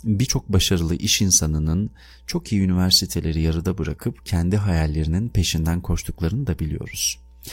Birçok başarılı iş insanının çok iyi üniversiteleri yarıda bırakıp kendi hayallerinin peşinden koştuklarını da biliyoruz.